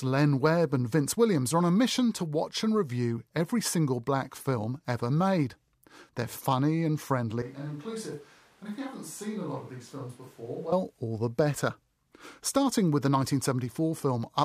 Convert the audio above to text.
Len Webb and Vince Williams are on a mission to watch and review every single black film ever made. They're funny and friendly and inclusive, and if you haven't seen a lot of these films before, well, all the better. Starting with the 1974 film